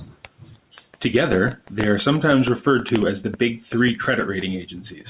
Together, they are sometimes referred to as the Big Three credit rating agencies.